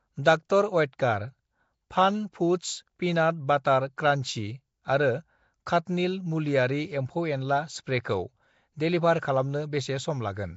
Doctor Oetker fun foods peanut butter crunchy आरो खाटनिल मुलियारि एमफौ-एनला स्प्रेखौ डेलिभार खालामनो बेसे सम लागोन?